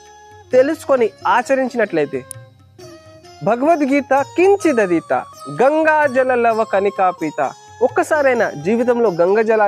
తెలుసుకొని ఆచరించినట్లయితే భగవద్గీత కించిదీత గంగా జలలవ కనికాపీత ఒక్కసారైనా జీవితంలో గంగ జలాన్ని